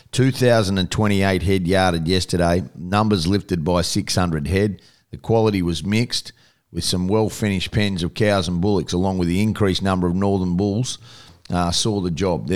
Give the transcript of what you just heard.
2,028 head yarded yesterday, numbers lifted by 600 head. The quality was mixed with some well finished pens of cows and bullocks, along with the increased number of northern bulls, uh, saw the job. There